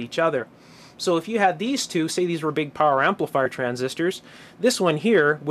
each other so if you had these two say these were big power amplifier transistors this one here